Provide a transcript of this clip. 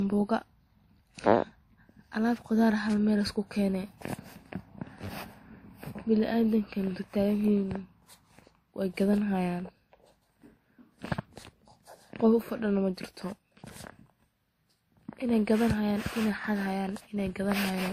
amboga, alab qudar halmel liskukenay, biniadamka na duul tagan yihiin way gadani hayan, gof fado majirto, inay gadani hayaan iyo inay hafhi hayaan ay